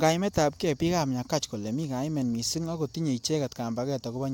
kaimet ab kei bik.ab nyakach kole mi kaimet missing ak kotinye icheket kambaget akobo